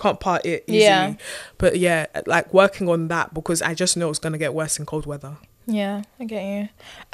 can't part it easily. Yeah. But yeah, like working on that because I just know it's gonna get worse in cold weather. Yeah, I get you.